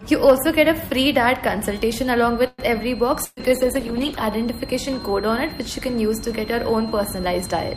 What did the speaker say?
You also get a free diet consultation along with every box because there's a unique identification code on it which you can use to get your own personalized diet. If